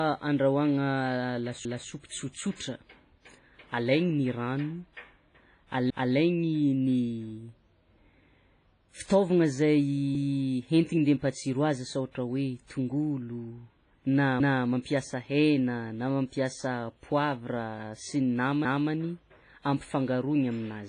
andrahoana lasopy tsotsotra, alaigny ny rano, alaigny ny fitaovana zay hentiny nde hampatsiro azy asa ohatra hoe tongolo na mampiasa hena na mampiasa poavra sy ny namany ampifangarony aminazy.